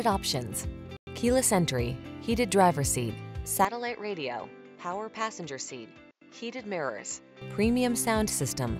options. Keyless entry, heated driver seat, satellite radio, power passenger seat, heated mirrors, premium sound system,